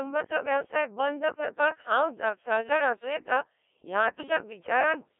कुटुंबाचो वेवसाय बंद करपाक हांव जापसालदार आसूं येता ह्या तुज्या विचारान